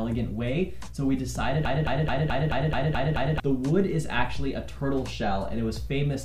elegant way, so we decided The wood is actually a turtle shell and it was famous